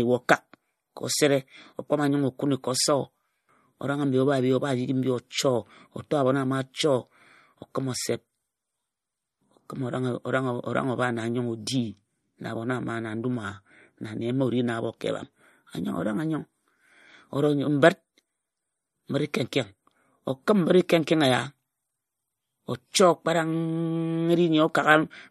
Eyuo kak ka osere o kǝn anyong o kune ka oso orang abhi obha bhii o cho o to abhon ama a cho, o kǝm osep o kǝm orang obha na anyong o di na abhon ama na ndum owa na ane mma o ri na abho ka ebham. Orang anyong or o kǝn mbǝt-i-kengkeng o kǝm mbǝt-i-kengkeng eya o cho kparang e ri nji o kagha